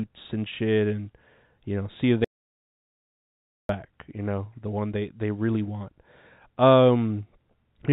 suits and shit and you know see if they back you know the one they they really want um